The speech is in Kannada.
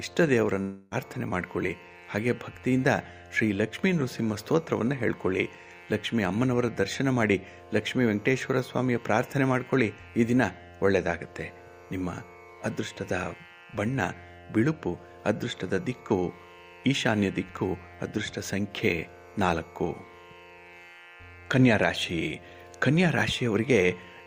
ಇಷ್ಟ ದೇವರನ್ನು ಪ್ರಾರ್ಥನೆ ಮಾಡಿಕೊಳ್ಳಿ ಹಾಗೆ ಭಕ್ತಿಯಿಂದ ಶ್ರೀ ಲಕ್ಷ್ಮೀ ನೃಸಿಂಹ ಸ್ತೋತ್ರವನ್ನು ಹೇಳ್ಕೊಳ್ಳಿ ಲಕ್ಷ್ಮೀ ಅಮ್ಮನವರ ದರ್ಶನ ಮಾಡಿ ಲಕ್ಷ್ಮೀ ವೆಂಕಟೇಶ್ವರ ಸ್ವಾಮಿಯ ಪ್ರಾರ್ಥನೆ ಮಾಡಿಕೊಳ್ಳಿ ಈ ದಿನ ಒಳ್ಳೆಯದಾಗುತ್ತೆ ನಿಮ್ಮ ಅದೃಷ್ಟದ ಬಣ್ಣ ಬಿಳುಪು ಅದೃಷ್ಟದ ದಿಕ್ಕು ಈಶಾನ್ಯ ದಿಕ್ಕು ಅದೃಷ್ಟ ಸಂಖ್ಯೆ ನಾಲ್ಕು ಕನ್ಯಾ ರಾಶಿ ಕನ್ಯಾ ರಾಶಿಯವರಿಗೆ